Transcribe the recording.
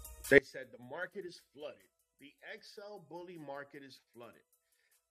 they said the market is flooded. The XL bully market is flooded.